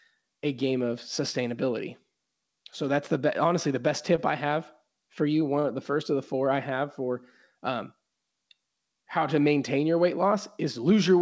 a game of sustainability. So that's the be- honestly the best tip I have for you. One the first of the four I have for um, how to maintain your weight loss is lose your